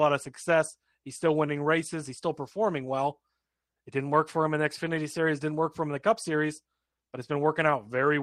lot of success. He's still winning races. He's still performing well. It didn't work for him in the Xfinity Series, didn't work for him in the Cup Series, but it's been working out very